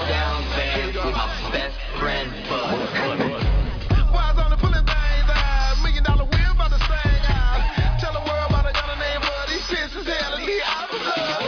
down, baby.